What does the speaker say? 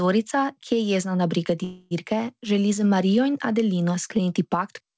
Zorica, ki je jezna na brigadirke, želi z Marijo in Adelino skleniti pakt